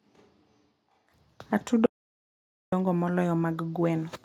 Atudo madongo moloyo mag gweno.